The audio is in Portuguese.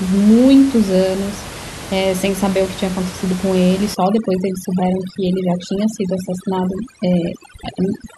muitos anos. eh, sem saber o que tinha acontecido com ele, só depois eles souberam que ele já tinha sido assassinado, eh,